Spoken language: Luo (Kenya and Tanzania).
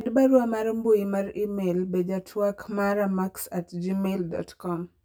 barua mar mbui mar email be jatwak mara macs at gmail dot kom